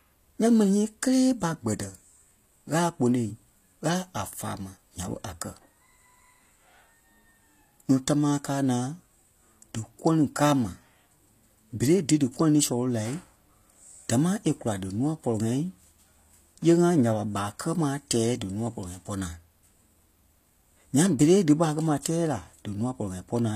Yɛɛ mɛnii nyii kelee ɓa gbɛ̀tɛ Ɣâla kponoi, Ɣâla a fáa ma nya ɓé a kɛ̀. Nuu támaa káa naa dí gɔ̂liŋ kaa mai. Berei dí dikɔ̂liŋ tí sɔlɔ ɓô la dámaa é kúla dí nûa pɔlɔ-ŋai nyéei-ŋa nya ɓa ɓâa kɛ́ ma tɛɛ dínûa pɔlɔ-ŋai pɔ́ naa. Ńyaŋ berei di ɓâa kɛ́ ma tɛ́ɛ la dínûa pɔlɔ-ŋai pɔ́ naa